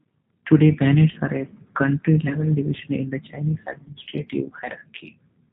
Today, banners are a county level division in the Chinese administrative hierarchy.